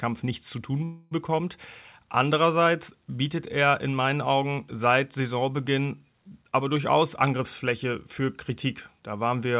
nichts zu tun bekommt. Andererseits bietet er in meinen Augen seit Saisonbeginn aber durchaus Angriffsfläche für Kritik. Da waren